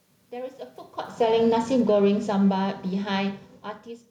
there is a food court selling Nasi Goreng Sambal behind Artie's